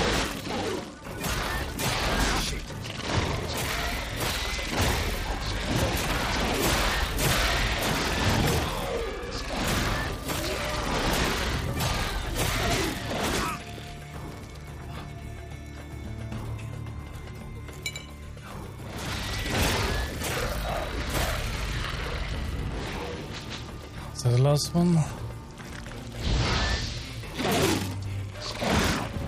the last one?